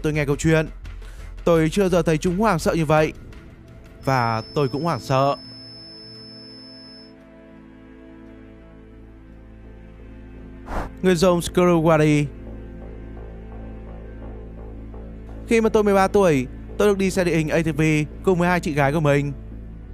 tôi nghe câu chuyện. Tôi chưa giờ thấy chúng hoảng sợ như vậy. Và tôi cũng hoảng sợ. Người dòng Skurwadi Khi mà tôi 13 tuổi, tôi được đi xe địa hình ATV cùng với hai chị gái của mình.